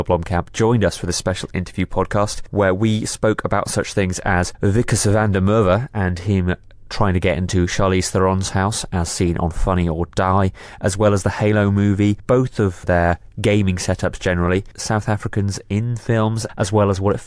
Blomkamp joined us for this special interview podcast where we spoke about such things as Wikus van der Merwe and him trying to get into Charlize Theron's house, as seen on Funny or Die, as well as the Halo movie, both of their gaming setups generally, South Africans in films, as well as what it